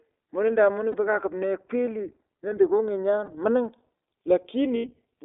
molendanye mununy’u po ka kumnee kweli. mendo kony’enyan. mning lakini